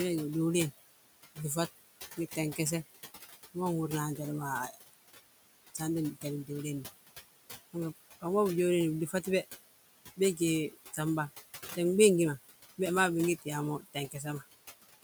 wee gí diwiliin, blúfat, ngi tengese, wi ma nhúrna a wéntele ma, saanti wentele diwiliin ma. A wi ma bijóodini blúfat be, be gí bsamba, te gbii gí ma ge, gmaagi bingiti yaa mo tengese ma,